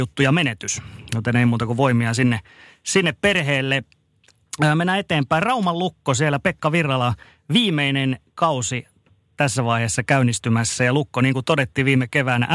juttu ja menetys, joten ei muuta kuin voimia sinne, sinne perheelle. Mennään eteenpäin. Rauman lukko siellä Pekka Virrala viimeinen kausi tässä vaiheessa käynnistymässä. Ja Lukko, niin kuin todettiin viime keväänä,